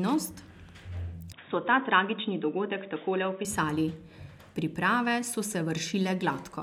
Edinost so ta tragični dogodek takole opisali: 'Priprave so se vršile gladko.